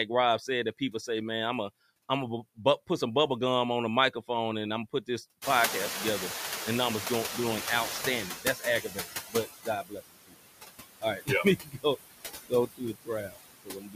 like Rob said, that people say, man, I'm a I'm gonna bu- put some bubble gum on the microphone and I'm gonna put this podcast together and numbers going doing outstanding. That's aggravating, but God bless them too though. All right, let yeah. me go go through the crowd because I'm gonna